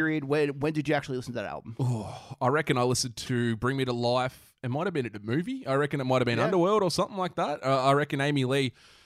period. When when did you actually listen to that album? Oh, I reckon I listened to Bring Me to Life. It might have been at a movie. I reckon it might have been yeah. Underworld or something like that. Uh, I reckon Amy Lee.